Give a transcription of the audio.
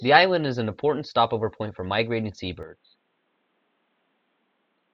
The island is an important stopover point for migrating sea birds.